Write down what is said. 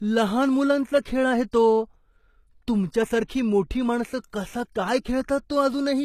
लहान मुलांचा खेळ आहे तो. तुमच्यासारखी मोठी माणसं कसा काय खेळतात तो अजूनही?